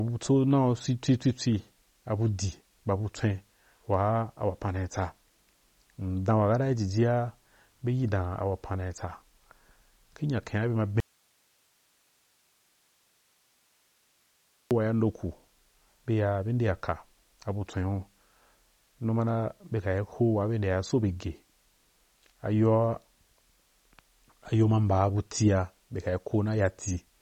butso nau atswitswi abu di ba bu tswen waa a wapan nai tsa. M dan i wagara i jijia be yinu dam a wapan na tsa ki nyaken be ma ben wa ya ndou ku be ya be nde ya ka abu tswen hun, numa na be ko waa be nde ya ri so be geh ayoa ma mɓa bu tia be kai ko yo ya tii.